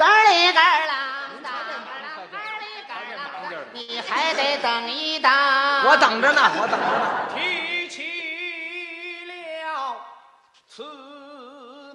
等等等你还得等一等。我等着呢，我等着呢。提起了此